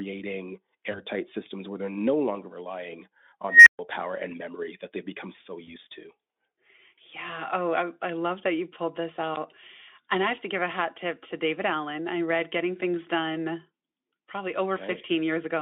creating airtight systems where they're no longer relying on willpower and memory that they've become so used to yeah oh I, I love that you pulled this out and i have to give a hat tip to david allen i read getting things done probably over right. 15 years ago